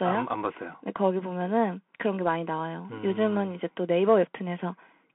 안, 안, 봤어요. 네, 거기 보면은 그런 게 많이 나와요. 음. 요즘은 이제 또 네이버 웹툰에서